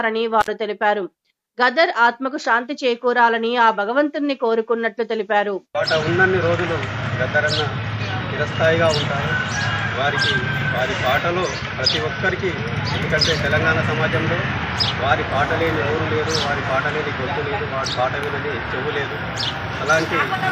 వారు తెలిపారు గదర్ ఆత్మకు శాంతి చేకూరాలని ఆ భగవంతుని కోరుకున్నట్లు తెలిపారు వారికి వారి పాటలో ప్రతి ఒక్కరికి ఎందుకంటే తెలంగాణ సమాజంలో వారి పాట లేని ఎవరు లేదు వారి పాట లేని గొంతు లేదు వారి పాట వినని చెవు లేదు అలాంటి